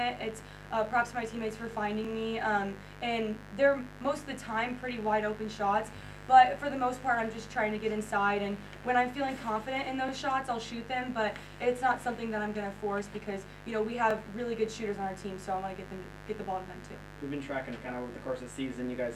it. It's uh, props to my teammates for finding me, um, and they're most of the time pretty wide open shots. But for the most part, I'm just trying to get inside, and when I'm feeling confident in those shots, I'll shoot them. But it's not something that I'm gonna to force because you know we have really good shooters on our team, so I want to get them get the ball to them too. We've been tracking kind of over the course of the season. You guys